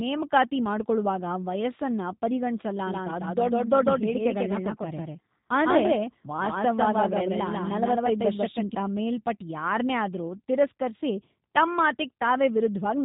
ನೇಮಕಾತಿ ಮಾಡ್ಕೊಳುವಾಗ ವಯಸ್ಸನ್ನ ಪರಿಗಣ್ಸಲ್ಲ ಅಂತ ದೊಡ್ದೊಡ್ ಹೇಳಿಕೆಗಳ್ನ ಕೊಡ್ತಾರೆ, ಆದ್ರೆ ವಾಸ್ತವ್‌ವಾಗಿ ಅವ್ರೆಲ್ಲ ೪೫ ವರ್ಷಕ್ಕಿಂತ ಮೇಲ್ಪಟ್ ಯಾರ್ನೇ ಆದ್ರೂ ತಿರಸ್ಕರ್ಸಿ ತಮ್‌ ಮಾತಿಗ್‌ ತಾವೇ ವಿರುದ್ಧ್‌ವಾಗ್‌